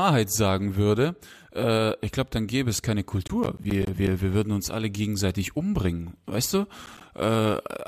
Wahrheit sagen würde, äh, ich glaube, dann gäbe es keine Kultur. Wir, wir, wir würden uns alle gegenseitig umbringen, weißt du? Äh, allein,